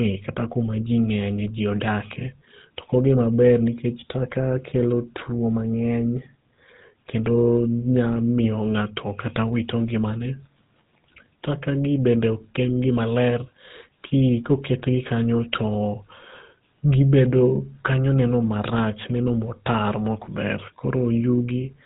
kata kuma jii ngenye jii odake to ok ogima br nikech taka kelo tuo mangeny kendol nya miyo ngato kakata wito ngimane .Taka gi bende oken gima ler, koket gi kanyo to gibedo ,kanyo neno marach, neno motar maok ber, koro yugi